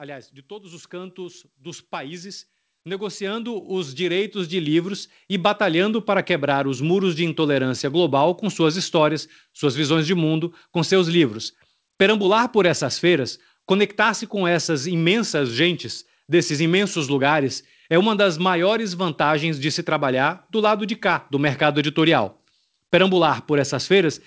aliás, de todos os cantos dos países, negociando os direitos de livros e batalhando para quebrar os muros de intolerância global com suas histórias, suas visões de mundo, com seus livros. Perambular por essas feiras, conectar-se com essas imensas gentes desses imensos lugares é uma das maiores vantagens de se trabalhar do lado de cá do mercado editorial. Perambular por essas feiras